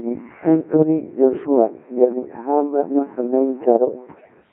Anthony Joshua gabi ahaanba ma samayn karo